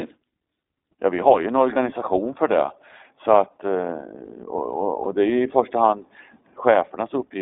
Ja, vi har ju en organisation för det. Så att, eh, och, och det är i första hand chefernas uppgift